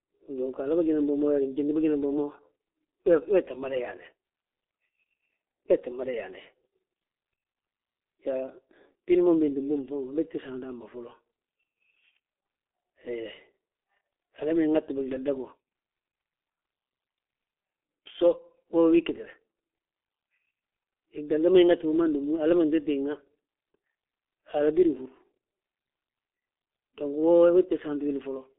Dong hala ma bâgí nan bo mo, a ginjenti bâgi nan mo, wee tta mada yaale, wee tta mada yaale. Yaa bini ma utitta bini bommu we titta saanti hamma folo, he hala nŋatti bo giladda go, bso wo wii ggitile, glada ma inŋati bommu handomu, hala ma nto teegna, Haala tídi húru, dong woo we, we títta saanti wili folon.